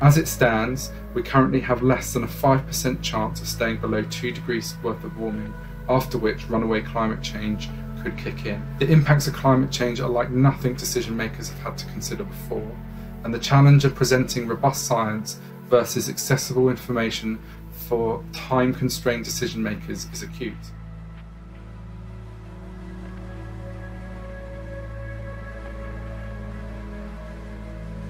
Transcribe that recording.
As it stands, we currently have less than a 5% chance of staying below 2 degrees worth of warming after which runaway climate change could kick in. The impacts of climate change are like nothing decision makers have had to consider before, and the challenge of presenting robust science versus accessible information for time constrained decision makers is acute.